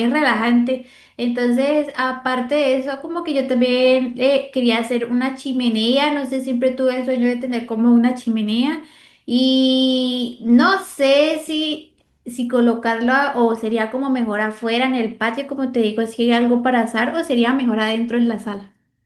es relajante. Entonces, aparte de eso, como que yo también eh, quería hacer una chimenea, no sé, siempre tuve el sueño de tener como una chimenea y no sé si si colocarlo a- o sería como mejor afuera en el patio, como te digo, si hay algo para asar o sería mejor adentro en la sala.